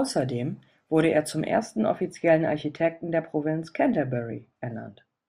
Außerdem wurde er zum ersten offiziellen Architekten der Provinz Canterbury ernannt.